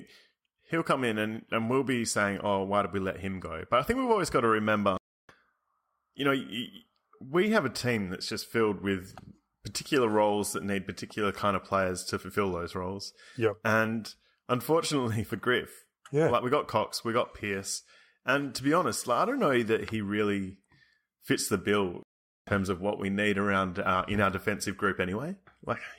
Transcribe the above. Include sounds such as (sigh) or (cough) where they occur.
he'll come in and, and we'll be saying, oh, why did we let him go? But I think we've always got to remember, you know, we have a team that's just filled with particular roles that need particular kind of players to fulfill those roles. Yep. And unfortunately (laughs) for Griff, yeah. like we got Cox, we got Pearce. And to be honest, like, I don't know that he really fits the bill terms of what we need around uh, in our defensive group anyway. Like